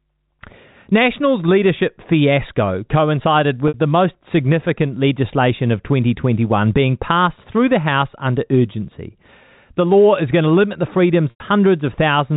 National's leadership fiasco coincided with the most significant legislation of 2021 being passed through the House under urgency. The law is going to limit the freedoms hundreds of thousands